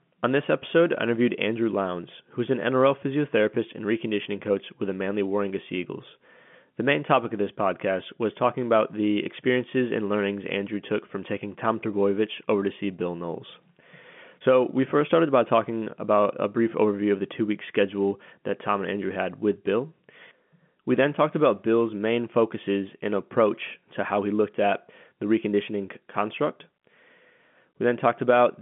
On this episode, I interviewed Andrew Lowndes, who's an NRL physiotherapist and reconditioning coach with the Manly Warringah Sea Eagles. The main topic of this podcast was talking about the experiences and learnings Andrew took from taking Tom Trbojevic over to see Bill Knowles. So, we first started by talking about a brief overview of the two week schedule that Tom and Andrew had with Bill. We then talked about Bill's main focuses and approach to how he looked at the reconditioning construct. We then talked about